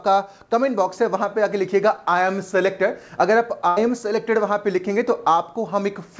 आपका comment box है वहां पे आके लिखिएगा आई एम सेलेक्टेड अगर आप आई एम सेलेक्टेड वहां पे लिखेंगे तो आपको हम एक